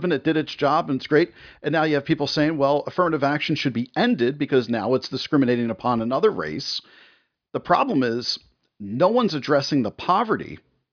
it did its job and it's great. And now you have people saying, well, affirmative action should be ended because now it's discriminating upon another race. The problem is no one's addressing the poverty